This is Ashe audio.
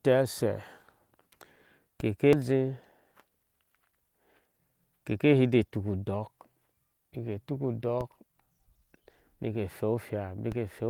inteh ashe keke jee keka hide tuki udɔɔk bike tuk udɔɔk nike hucu